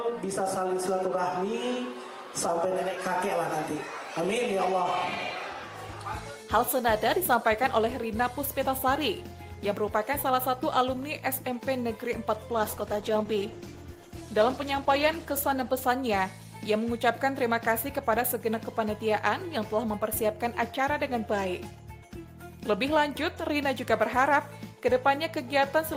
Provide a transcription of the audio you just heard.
bisa saling silaturahmi sampai nenek kakek lah nanti. Amin ya Allah. Hal senada disampaikan oleh Rina Puspitasari yang merupakan salah satu alumni SMP Negeri 14 Kota Jambi. Dalam penyampaian kesan dan pesannya, ia mengucapkan terima kasih kepada segenap kepanitiaan yang telah mempersiapkan acara dengan baik. Lebih lanjut, Rina juga berharap kedepannya kegiatan